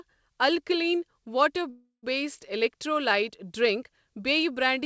alkaline water based electrolyte drink بییٚہِ بریٚنڑ